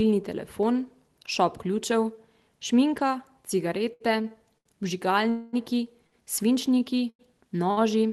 mobilni telefon, šop ključev, šminka, cigarete, vžigalniki, svinčniki, noži